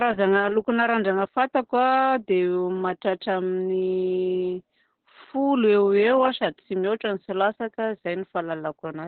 Karazana lokona randrana fantako dia mahatratra eo amin'ny folo eo ho eo sady tsy mihoatra ary tsy latsaka. Izay no fahalalako anazy.